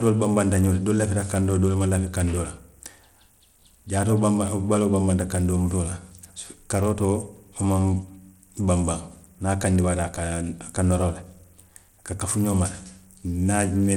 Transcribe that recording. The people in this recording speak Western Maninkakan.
fatoolu banbanta ñoŋ ti le, doolu lafita kandoo la doolu maŋ lafi kandoo la, jaatoo banbata kandoo mutoo la, karootoo a maŋ banbaŋ niŋ a kandi baata, a ka noro le, a ka kafu ñooma le ni ŋ a meeta